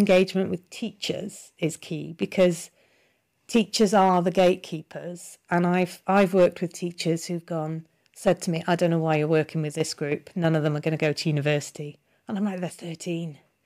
engagement with teachers is key because teachers are the gatekeepers, and I've I've worked with teachers who've gone said to me, "I don't know why you're working with this group. None of them are going to go to university." And I'm like, "They're 13.